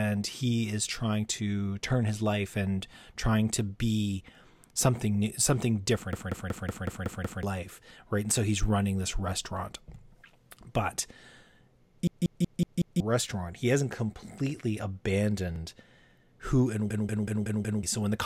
and he is trying to turn his life and trying to be something new, something different. life, right? And so he's running this restaurant. But even restaurant, he hasn't completely abandoned who and So when the